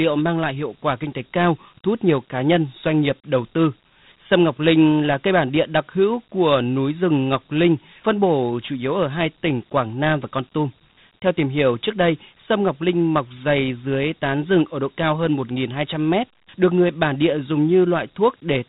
liệu mang lại hiệu quả kinh tế cao, thu hút nhiều cá nhân, doanh nghiệp đầu tư. Sâm ngọc linh là cây bản địa đặc hữu của núi rừng Ngọc Linh, phân bổ chủ yếu ở hai tỉnh Quảng Nam và Con Tum. Theo tìm hiểu, trước đây, sâm ngọc linh mọc dày dưới tán rừng ở độ cao hơn 1.200 mét, được người bản địa dùng như loại thuốc để